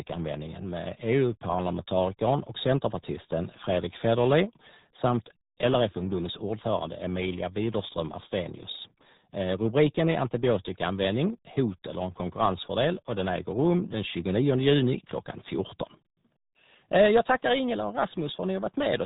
antibiotikaanvändningen med EU-parlamentarikern och centerpartisten Fredrik Federley samt LRF-ungdomens ordförande Emilia Widerström Arstenius. Eh, rubriken är antibiotikaanvändning, hot eller en konkurrensfördel och den äger rum den 29 juni klockan 14. Eh, jag tackar Ingela och Rasmus för att ni har varit med